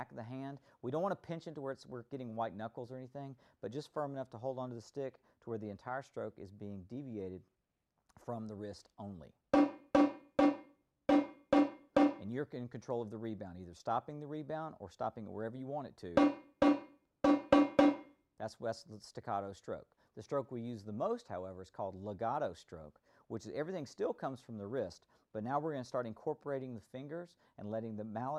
of the hand. We don't want to pinch into where it's, we're getting white knuckles or anything, but just firm enough to hold onto the stick to where the entire stroke is being deviated from the wrist only and you're in control of the rebound, either stopping the rebound or stopping it wherever you want it to. That's West's staccato stroke. The stroke we use the most, however, is called legato stroke, which is everything still comes from the wrist, but now we're going to start incorporating the fingers and letting the mallet